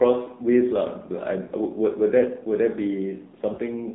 across with lah like would would would that would that be something